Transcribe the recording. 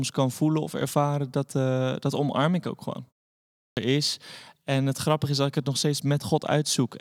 kan voelen of ervaren, dat, eh, dat omarm ik ook gewoon. Dat er is. En het grappige is dat ik het nog steeds met God uitzoek.